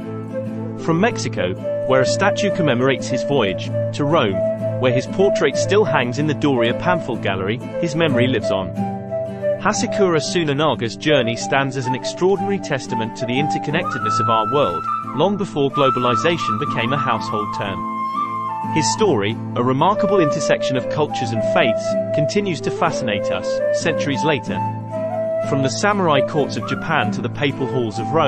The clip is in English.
From Mexico, where a statue commemorates his voyage, to Rome, where his portrait still hangs in the Doria Pamphilj Gallery, his memory lives on. Hasekura Tsunenaga's journey stands as an extraordinary testament to the interconnectedness of our world, long before globalization became a household term. His story, a remarkable intersection of cultures and faiths, continues to fascinate us, centuries later. From the samurai courts of Japan to the papal halls of Rome,